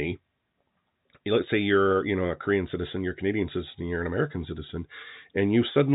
let's say you're you know a korean citizen you're a canadian citizen you're an american citizen and you suddenly